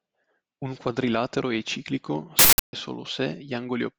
Un quadrilatero é ciclico se e solo se gli angoli